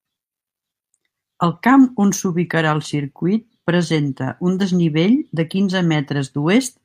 El camp on s'ubicarà el circuit presenta un desnivell de quinze metres d'oest